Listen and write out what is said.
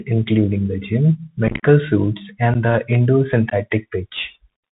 including the gym, medical suite and the indoor synthetic pitch.